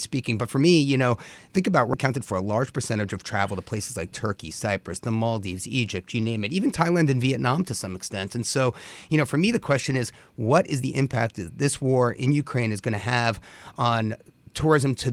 speaking. But for me, you know, think about accounted for a large percentage of travel to places like Turkey, Cyprus, the Maldives, Egypt, you name it, even Thailand and Vietnam to some extent. And so, you know, for me, the question is what is the impact that this war in Ukraine is going to have on tourism to